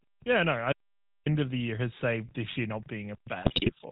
yeah, no, I end of the year has saved this year not being a bad year for